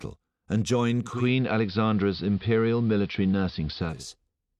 and joined Queen Alexandra's Imperial Military Nursing Service.